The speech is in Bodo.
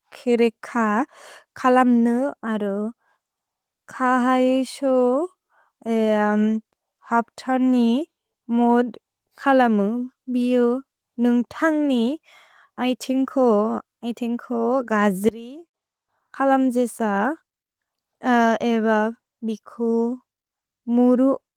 केरेख कलब्नु अरो। क है सो हप्तर्नि मोद् कलमु बिओ नुन्ग् थन्ग्नि ऐतिन्को गज्रि कलम् जेस। एब बिखो मुरु